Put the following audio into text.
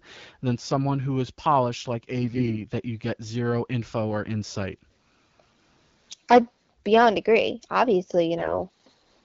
than someone who is polished like AV that you get zero info or insight. I beyond agree. Obviously, you know,